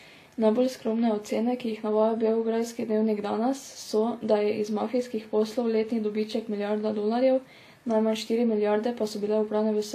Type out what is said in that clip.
Najbolj skromne ocene, ki jih navaja beograjski dnevnik Danas, so, da je iz mafijskih poslov letni dobiček milijarda dolarjev, najmanj štiri milijarde pa so bile oprane v